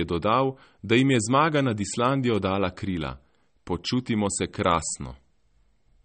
je dodal, da jim je zmaga nad Islandijo dala krila: "Počutimo se krasno.